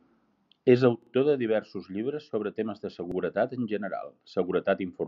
És autor de diversos llibres sobre temes de seguretat en general, seguretat